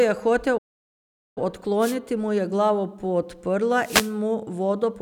je hotel odkloniti, mu je glavo podprla in mu vodo